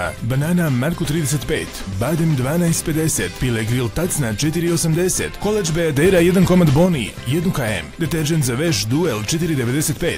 Banana Marku 35, Badem 12.50, Pile Grill Tacna 4.80, Koleč Bejadera 1 komad Boni 1 km, Detergent za veš Duel 4.95,